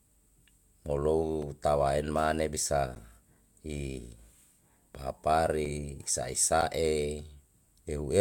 mulou tawa en mane bisa i papari sai sae ehu